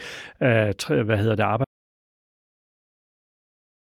hvad hedder det,